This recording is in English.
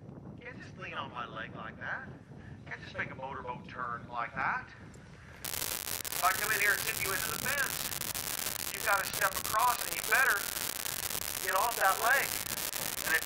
can't just lean on my leg like that. can't just make a motorboat turn like that. If I come in here and tip you into the fence, you've got to step across, and you better get off that leg. And if